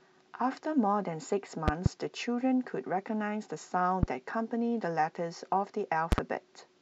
after more than six months the children could recognise the sounds that accompany the letters of the alphabet